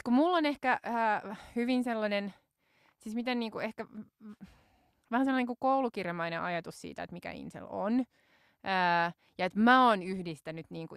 kun mulla on ehkä äh, hyvin sellainen, siis miten niinku ehkä vähän sellainen kuin niinku koulukirjamainen ajatus siitä, että mikä Insel on. Äh, ja että mä oon yhdistänyt niinku